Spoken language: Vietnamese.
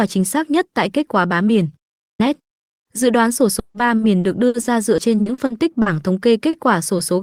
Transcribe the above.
chính xác nhất tại kết quả bá miền. Net. Dự đoán sổ số 3 miền được đưa ra dựa trên những phân tích bảng thống kê kết quả sổ số